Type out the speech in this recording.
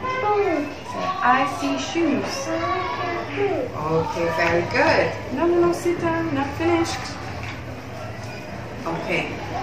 Say, I see shoes. Okay, very good. No, no, no, sit down, not finished. Okay,